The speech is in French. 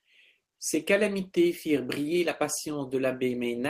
Ces calamités firent briller la patience de l’abbé Maynard